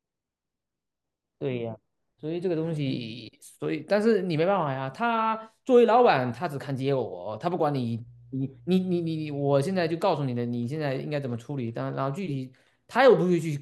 对呀，所以这个东西，所以但是你没办法呀。他作为老板，他只看结果，他不管你，你你你你，你。我现在就告诉你的，你现在应该怎么处理。但然后具体他又不会去